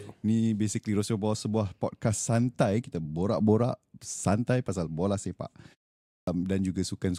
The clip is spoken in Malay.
Ini basically Rose Your Balls sebuah podcast santai Kita borak-borak santai pasal bola sepak um, Dan juga sukan-sukan